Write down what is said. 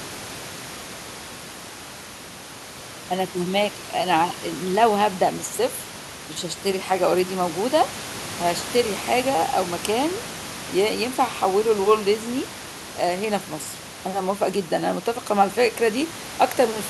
انا فهماك انا ع- لو هبدأ من الصفر مش هشتري حاجة اوريدي موجودة هشتري حاجة او مكان ي- ينفع احوله لوالت ديزني آه، هنا في مصر انا موافقة جدا انا متفقة مع الفكرة دي اكتر من